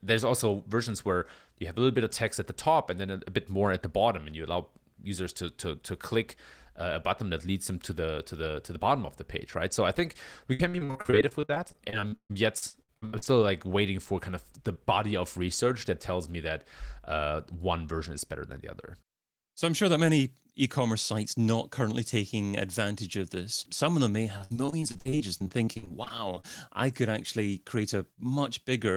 there's also versions where you have a little bit of text at the top and then a, a bit more at the bottom, and you allow users to to, to click uh, a button that leads them to the to the to the bottom of the page, right? So I think we can be more creative with that, and I'm I'm yet I'm, I'm still like waiting for kind of the body of research that tells me that uh, one version is better than the other. So I'm sure that many e-commerce sites not currently taking advantage of this. Some of them may have millions of pages and thinking, "Wow, I could actually create a much bigger